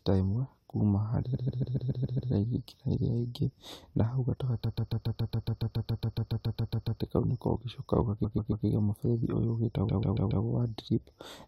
ta ĩmwe kuuma harĩ raini nginya ĩrĩa ĩngĩ. Na hau gatagatĩ kau, nĩko ũgĩcokaga ũgakĩiga mũberethi ũyũ ũgĩtagwo wa drip,